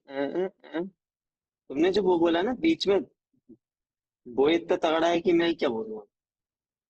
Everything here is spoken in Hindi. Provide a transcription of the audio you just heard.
अं, अं, अं। तुमने जो वो बोला ना बीच में वो इतना तगड़ा है कि मैं क्या बोलूँगा